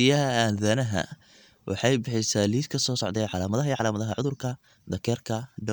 Aanadanaha waxay bixisaa liiska soo socda ee calaamadaha iyo calaamadaha cudurka Thakkerka